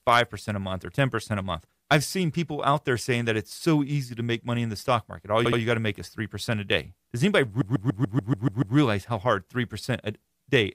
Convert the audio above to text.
5% a month or 10% a month. I've seen people out there saying that it's so easy to make money in the stock market. All you got to make is 3% a day. Does anybody realize how hard 3% a day